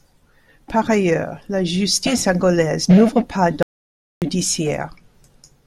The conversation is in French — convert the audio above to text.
Par ailleurs, la justice angolaise n'ouvre pas judiciaire.